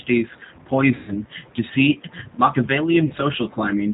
identities, poison, deceit, Machiavellian social climbing,